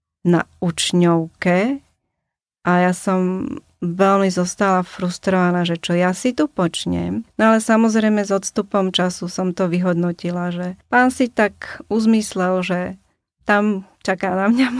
na učňovke a ja som veľmi zostala frustrovaná, že čo ja si tu počnem. No ale samozrejme s odstupom času som to vyhodnotila, že pán si tak uzmyslel, že tam čaká na mňa